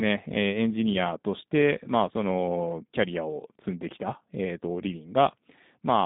ね、えエンジニアとして、まあその、キャリアを積んできた、えっ、と、リリンが、ま